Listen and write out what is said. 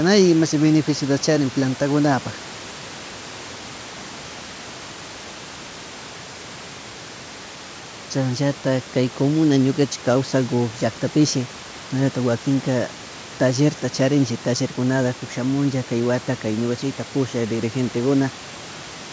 manchnay beneficiota charin plantakiunapak. Chanllata kay comuna ñukanchik kawsakun llaktapishi shinllatik wakinka tallerta charinchik tallerkunata cukshamunlla kay wata kay ñukanchikta pushak dirigentekuna